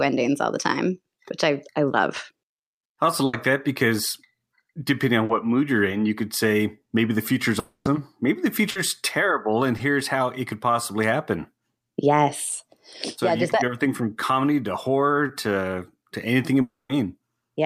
endings all the time, which I I love. I also like that because depending on what mood you're in, you could say maybe the future's awesome, maybe the future's terrible, and here's how it could possibly happen. Yes. So yeah, you that- everything from comedy to horror to to anything in between.